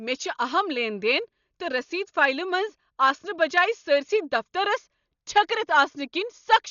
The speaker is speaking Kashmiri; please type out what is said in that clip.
مےٚ چھ اہم لین دین تہٕ رسیدٕ فایلہِ منز آسنہٕ بجایہ سٲرِسٕے دفتترس چھٔکرتھ آسنہٕ كِنۍ سخ